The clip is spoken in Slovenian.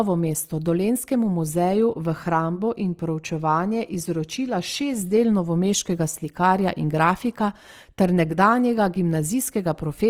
mesto Dolenjskemu muzeju v hrambo in preučevanje izročila šest del novomeškega slikarja in grafika ter nekdanjega gimnazijskega